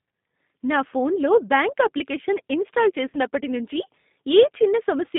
నా ఫోన్లో bank application install చేసినప్పటి నుంచి, ఏ చిన్న సమస్యకూ